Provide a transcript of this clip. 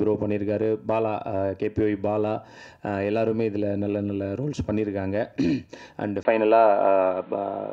bro பண்ணியிருக்காரு பாலா கேபிஓய் பாலா எல்லாருமே இதில் நல்ல நல்ல ரோல்ஸ் பண்ணியிருக்காங்க அண்டு ஃபைனலாக